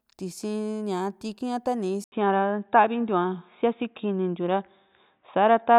tsi ña tiki´n ta ni isia´ra tavintiu sia´si kinintiu ra sa´ra